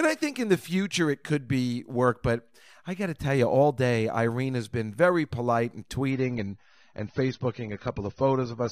I think in the future it could be work, but I got to tell you, all day, Irene has been very polite and tweeting and, and Facebooking a couple of photos of us